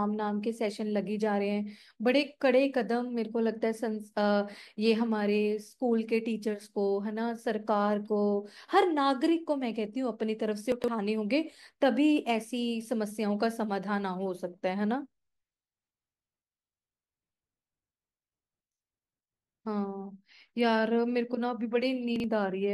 नाम के सेशन लगी जा रहे हैं बड़े कड़े कदम मेरे को लगता है संस, अ, ये हमारे स्कूल के टीचर्स को है ना सरकार को हर नागरिक को मैं कहती हूँ अपनी तरफ से उठाने होंगे तभी ऐसी समस्याओं का समाधान आ- हो सकता है है ना हाँ यार मेरे को ना अभी बड़ी नींद आ रही है